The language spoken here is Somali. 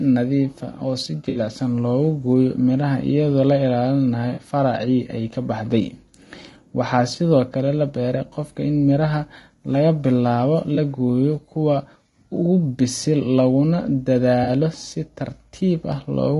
nadiif ah, si jilicsan loogu gooyo miraha iyadoo la ilaalinayo faracii ay ka baxday. Waxaan sidoo kale barayaa qofka in miraha laga bilaabo la gooyo kuwa ugu bisil, laguna dadaalo in si tartiib ah loogu